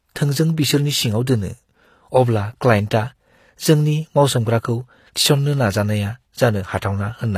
थोंजों बिसोरनि सिङाव दोनो, अब्ला क्लायेन्टआ जोंनि मावसोमग्राखौ थिसननो नाजानाया जानो हाथावना होनना